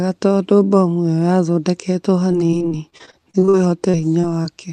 tondu bomu iyo yathondeketwe banini nigũo ihote hinya wake